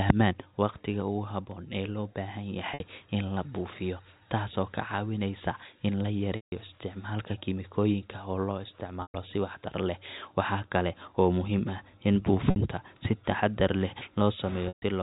in la hubiyo in ciidda aysan noqon mid aad u qoyaane ama aad u qalalan, maxaa yeelay